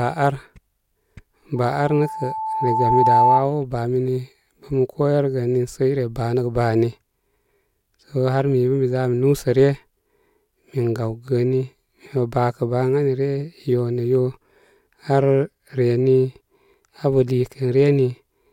baa ar baa ar nə kə, diga mi da waa wow, baamini pə mi koyerəgə niisə ire baa nəgə baa ani so har mi bə mi za mi nú sə ryə min gaw gəəni mi bə baa kə baa ən ani ryə yo nə yo har reni abə liikə ən re ni,